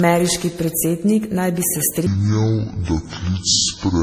Ameriški predsednik naj bi se strinjal, da klic